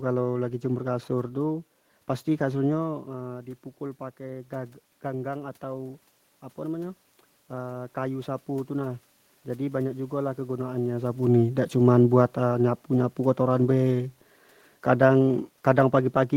kalau lagi jemur kasur tu pasti kasur nyo di pukul pake ganggang atau apo namo nyo kayu sapu tu na jadi banyak jugo lah kegunaan sapu ni, dak cuman buat nyapu- nyapu kotoran bae, kadang- kadang pagi- pagi